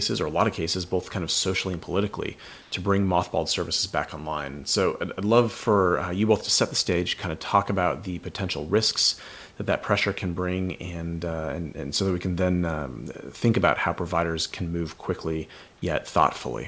cases, or a lot of cases, both kind of socially and politically, to bring mothballed services back online. So I'd, I'd love for uh, you both to set the stage, kind of talk about the potential risks that that pressure can bring, and uh, and, and so that we can then um, think about how providers can move quickly yet thoughtfully.